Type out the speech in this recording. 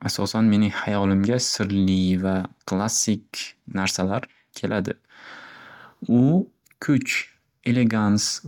asosan mening hayolimga sirli va klassik narsalar keladi. U kuch, elegans